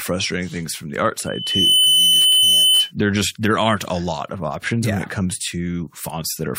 frustrating things from the art side too, because you just can't, there just, there aren't a lot of options yeah. when it comes to fonts that are